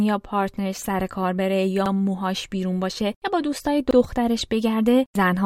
یا پارتنرش سر کار بره یا موهاش بیرون باشه یا با دوستای دخترش بگرده زنها